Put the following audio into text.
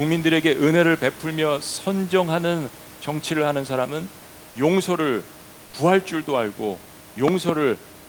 국민들에게 은혜를 베풀며 선정하는 정치를 하는 사람은 용서를 구할 줄도 알고 용서를